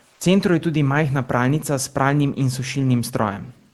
centru je tudi majhna pralnica s pralnim in sušilnim strojem.